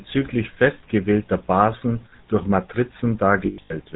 bezüglich fest gewählter Basen durch Matrizen dargestellt